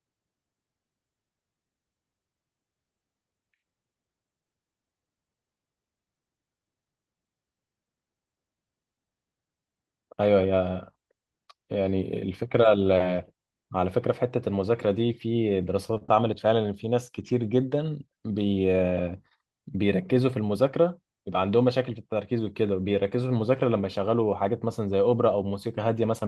ايوه يا يعني الفكره ال- على فكره في حته المذاكره دي في دراسات اتعملت فعلا ان في ناس كتير جدا بيركزوا في المذاكرة يبقى عندهم مشاكل في التركيز وكده بيركزوا في المذاكرة لما يشغلوا حاجات مثلا زي أوبرا أو موسيقى هادية مثلا